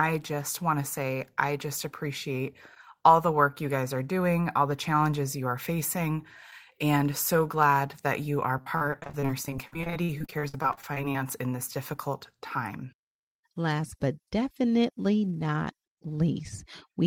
I just want to say I just appreciate all the work you guys are doing, all the challenges you are facing, and so glad that you are part of the nursing community who cares about finance in this difficult time. Last but definitely not lease. We